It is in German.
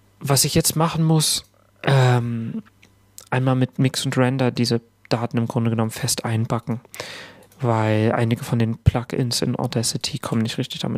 Was ich jetzt machen muss, ähm, einmal mit Mix und Render diese Daten im Grunde genommen fest einbacken weil einige von den Plugins in Audacity kommen nicht richtig damit